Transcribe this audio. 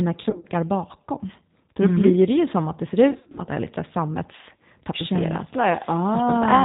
krokar bakom. Så då mm. blir det ju som att det ser ut som att det är lite sammetstapetserat. Känsla, ja. Ah, fast det inte är